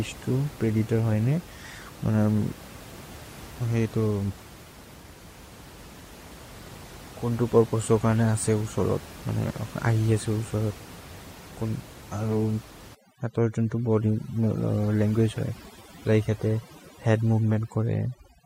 फिश् तु प्रेदतोर् होइने मनहेते कुन्तु पुर्पोसे ओकने असे उसोरत् मनहे। अहि असे उसोरत् कुन् अरु हेतु अतुन्तु बोद्य् लन्गुअगे होइ लिके हेते हेअद् मोवेमेन्त् करे